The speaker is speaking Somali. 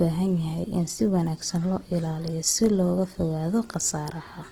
baahan yahay in si wanaagsan loo ilaaliyo si looga fogaado khasaaraha.